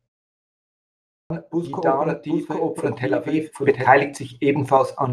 Dan-Buskooperative von Tel Aviv beteiligt sich ebenfalls an